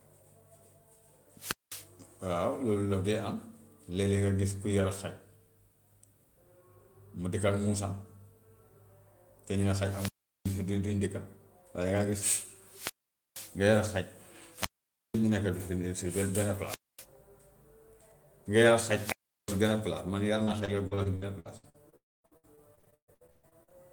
waaw loolu day am léeg-léeg nga gis ku yar xaj mu dëkk ak muusam te ñu ne dë- duñ dëkka, waaye nga gis nga yar xaj ñu nekka fi mu ne si be- benn Nga yar benn palaas, man yar naa xaj ak golo si benn palaas,